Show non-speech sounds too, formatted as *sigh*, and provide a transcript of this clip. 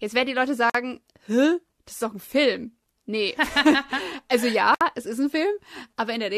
Jetzt werden die Leute sagen, hä? Das ist doch ein Film. Nee. *laughs* also ja, es ist ein Film, aber in der